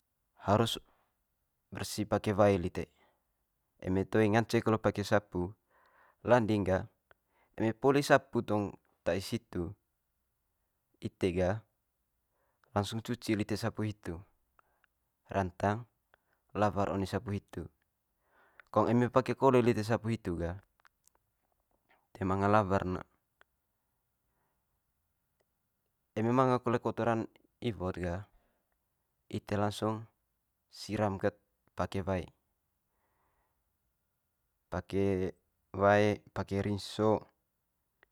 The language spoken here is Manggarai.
harus bersi pake wae lite, eme toe ngance kole pake sapu landing ga eme poli pake sapu tong tai situ ite gah langsung cuci lite sapu hitu, rantang lawer one sapu hitu. Kong eme pake kole lite sapu hitu gah toe manga lawer ne. Eme manga kole kotoran iwo'd ga ite langsung siram ket pake wae, pake wae pake rinso,